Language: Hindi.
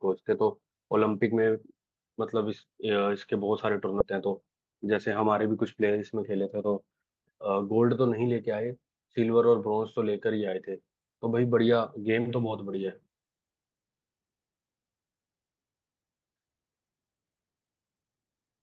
इसके तो ओलंपिक में मतलब इस अ, इसके बहुत सारे टूर्नामेंट होते हैं तो जैसे हमारे भी कुछ प्लेयर इसमें खेले थे तो गोल्ड तो नहीं लेके आए सिल्वर और ब्रॉन्ज तो लेकर ही आए थे तो भाई बढ़िया गेम तो बहुत बढ़िया है